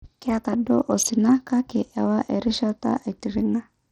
'Keta duo osina, kake ewa erishata aitiringa